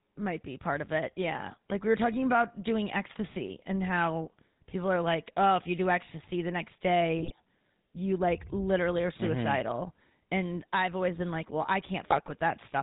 might be part of it. Yeah. Like we were talking about doing ecstasy and how people are like, oh, if you do ecstasy the next day, you like literally are mm-hmm. suicidal. Mm-hmm. And I've always been like, well, I can't fuck with that stuff